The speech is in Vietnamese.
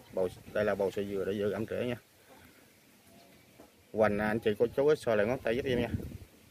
bầu Đây là bầu sơ dừa để giữ ẩm rễ nha hoành à, anh chị cô chú ấy, lại ngón tay giúp em nha